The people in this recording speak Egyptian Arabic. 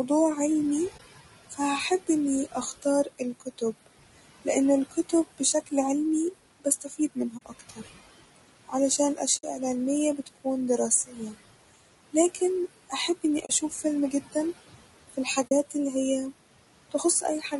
موضوع علمي فهحب اني اختار الكتب ، لان الكتب بشكل علمي بستفيد منها اكتر ، علشان الاشياء العلمية بتكون دراسية ، لكن احب اني اشوف فيلم جدا ف الحاجات اللي هي تخص اي حاجة